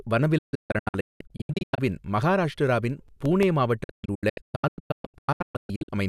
வனவிலங்கு சரணாலயம் இந்தியாவின் மகாராஷ்டிராவின் புனே மாவட்டத்தில் உள்ள தாலுகா பாராமதியில்